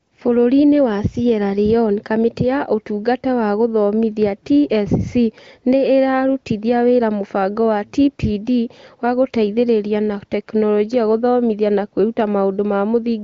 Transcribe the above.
Bũrũri-inĩ wa Sierra Leone, Kamĩtĩ ya Ũtungata wa Gũthomithia (TSC) nĩ ĩrarutithia wĩra mũbango wa TPD wa gũteithĩrĩria na tekinoronjĩ gũthomithia na kwĩruta maũndũ ma mũthingi